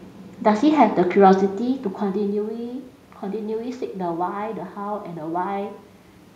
does he have the curiosity to continually continually seek the why the how and the why